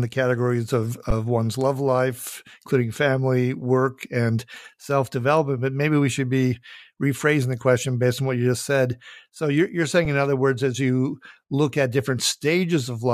the categories of, of one's love life, including family, work, and self development? But maybe we should be rephrasing the question based on what you just said. So you're, you're saying, in other words, as you look at different stages of